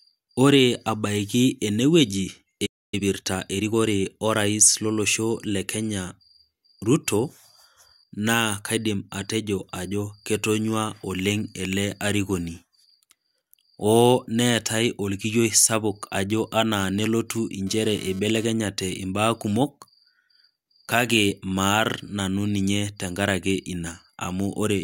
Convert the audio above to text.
Ore abaoiki ene wueji eipirta orais lolosho le Kenya Ruto, naa kaidim atejo ajo ketonyua oleng' ele arikoni. Oo neatai olkiyioi sapuk ajo inchere ajo keibelekenyate imbaa kumok, kake maar nanu ninye enkaraki ina, amu ore